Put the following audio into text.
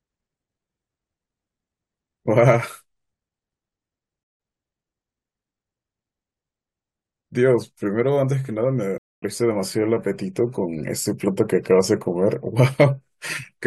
Guau, Dios, primero, antes que nada, me abriste demasiado el apetito con ese plato que acabas de comer. ¡Wow!